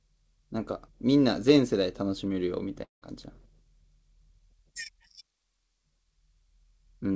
なんか、みんな全世代楽しめるよ、みた感じや。う